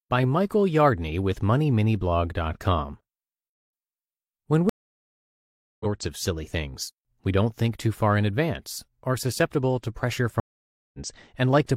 by Michael Yardney with MoneyMiniblog.com. When we're sorts of silly things. We don't think too far in advance, are susceptible to pressure from friends, and like to